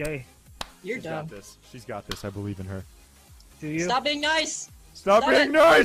GJ. You're She's done. Got this. She's got this. I believe in her. Do you? Stop being nice. Stop, Stop being it. nice.